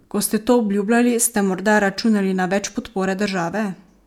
Ko ste to obljubljali, ste morda računali na več podpore države?